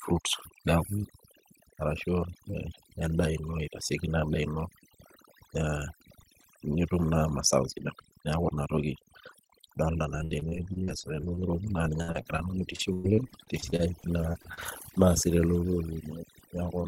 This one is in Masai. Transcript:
fruits ashu endaa aitasieku endaa nitum mazao sidan neaku ninye nagira aitiship oleng tentoki naasita eleeotoroki tene neaku